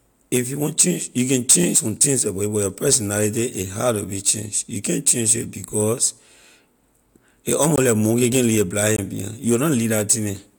if you want change you can change somethings about you but your personality a hard to be change you can’t change it because a almost like monkey can’t lee a black hand behind you will na lee la thing neh